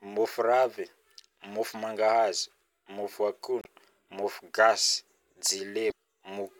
Môforavigny, mofomangahazo, mofoakondro, mofogasy, tsilebo,